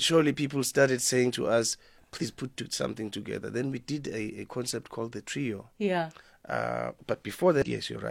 surely, people started saying to us, please put something together. Then we did a, a concept called the trio. Yeah. Uh, but before that, yes, you're